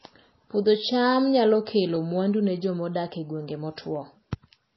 Puodho cham nyalo kelo mwandu ne joma odak e gwenge motwo